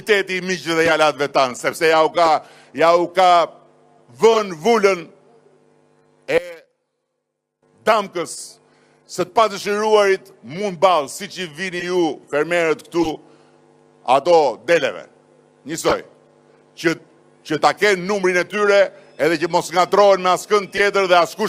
komuniteti i miqëve dhe jalatve tanë, sepse ja u ka vën vullën e damkës se të padëshiruarit mund balë, si që vini ju fermerët këtu, ato deleve. Njësoj, që, që ta kenë numrin e tyre, edhe që mos nga trojnë me askën tjetër dhe askush